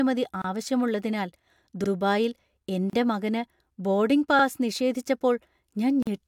ആവശ്യമുള്ളതിനാൽ ദുബായിൽ എന്‍റെ മകന് ബോർഡിംഗ് പാസ് നിഷേധിച്ചപ്പോൾ ഞാൻ